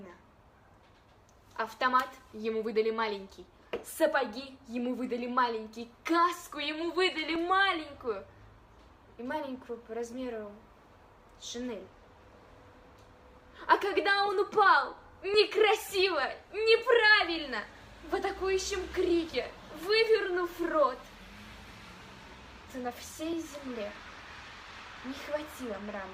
Автомат ему выдали маленький. Сапоги ему выдали маленький. Каску ему выдали маленькую. И маленькую по размеру шинель. А когда он упал, некрасиво, неправильно, в атакующем крике, вывернув рот, то на всей земле не хватило мрамора,